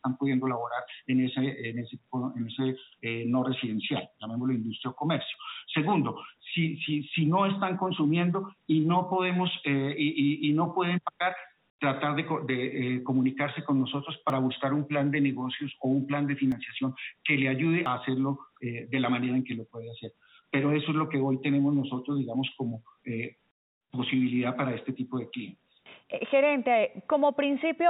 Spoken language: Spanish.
están pudiendo laborar en ese, ese, eh, no residencial, llamémoslo industria comercio. Segundo, si, si, si no están consumiendo y no podemos eh, y, no pueden pagar, tratar de, eh, comunicarse con nosotros para buscar un plan de negocios o un plan de financiación que le ayude a hacerlo eh, de la manera en que lo puede hacer. Pero eso es lo que hoy tenemos nosotros, digamos, como posibilidad para este tipo de clientes. Eh, gerente, como principio